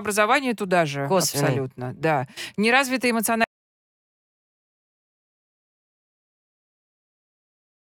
образования туда же. Косвенный. Абсолютно, да. Неразвитый эмоциональный